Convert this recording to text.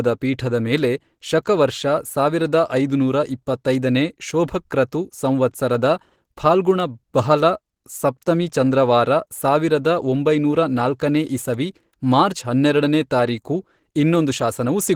ಪೀಠದ ಮೇಲೆ, ಶಕವರ್ಷ ಸಾವಿರದ ಐದುನೂರ ಇಪ್ಪತ್ತೈದನೇ ಶೋಭಕ್ರತು ಸಂವತ್ಸರದ ಫಾಲ್ಗುಣ ಬಃಲ ಸಪ್ತಮಿ ಚಂದ್ರವಾರ ಸಾವಿರದ ಒಂಬೈನೂರ ನಾಲ್ಕನೇ ಇಸವಿ ಮಾರ್ಚ್ ಹನ್ನೆರಡನೇ ತಾರೀಕು ಇನ್ನೊಂದು ಶಾಸನವು